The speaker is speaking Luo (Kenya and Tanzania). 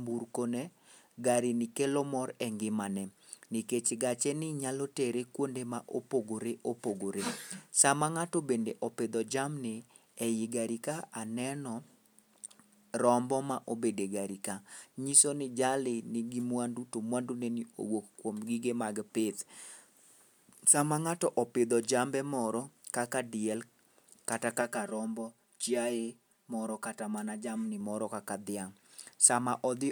nyamburkone, garini kelo mor e ngimane, nikechj gacheni nyalo tere kwonde ma opogore opogore. Sama ng'ato bende opidho jamni, ei gari ka aneno rombo ma obedo e gari ka, nyiso ni jalni nigi mwandu to mwandunine owuok kuom gige mag pith. Sama ng'ato opidho jambe moro kaka diel, kata kaka rombo, chiaye moro kata mana jamni moro kaka dhiang' sama odhi